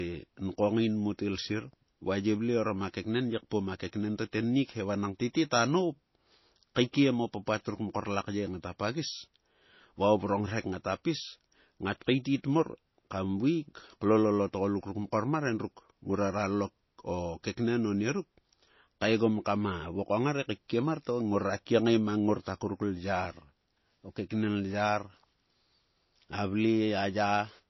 te. nkong in mote isir. va ye vle orom a keknen. ye kpom a keknen to tennik he. vanang tete ta noup. kaikiem o papat ruk mkor lakye ngata pagis. va o vrong rhek ngata pis. ngat kaitit mor kam vaik lolol o tgoluk ruk mkor mar endruk ngore ra kaegom kama vo kong ngar he kaikiem mar to ngorak kkiengae mang ngor tokoruk lyar. O keknen lyar. a vle aya.